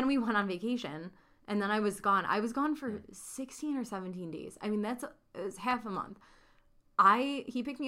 we went on vacation and then I was gone. I was gone for 16 or 17 days. I mean, that's it half a month. I he picked me